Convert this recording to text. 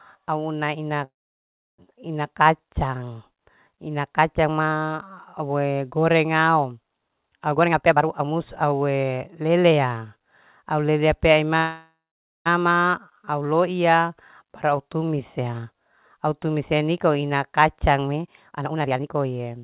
au una ina ina ina kacang. ina kacang ma au wee gorengao au goreng au pe baru au mus au wee leleya au leleya pei mama au loiya baru au tumis ya au tumis eniko ina kacange ana una ria nikoye